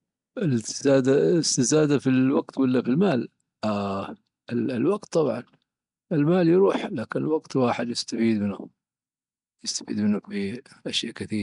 الاستزادة الاستزادة في الوقت والا في المال؟ آه، الوقت طبعا. المال يروح، لكن الوقت الواحد يسفيد منه. يستفيد منه في أشياء